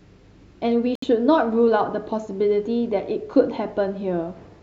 and we should not rule out the possibility that it could happen here